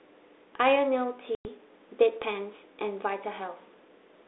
Ionil T Bedpans and Vitahealth